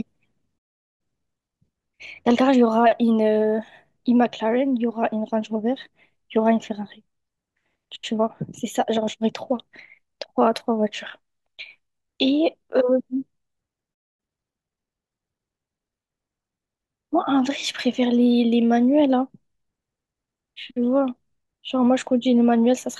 Dans le garage, il y aura une, euh, une McLaren, il y aura une Range Rover, il y aura une Ferrari. Tu vois, c'est ça. Genre, j'aurai trois, trois, trois voitures. Et euh, moi, en vrai, je préfère les, les manuels, hein, tu vois. Genre, moi, je conduis une manuel, ça sera